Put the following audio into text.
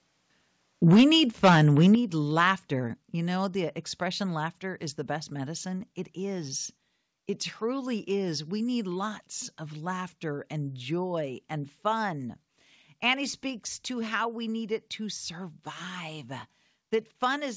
We need fun. We need laughter. You know, the expression laughter is the best medicine. It is. It truly is. We need lots of laughter and joy and fun. Annie speaks to how we need it to survive that fun is